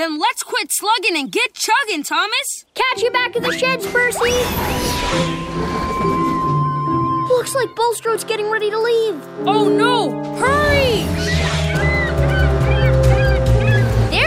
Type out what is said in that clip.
Then let's quit slugging and get chugging, Thomas. Catch you back in the sheds, Percy. Looks like Bulstrode's getting ready to leave. Oh, no! Hurry! There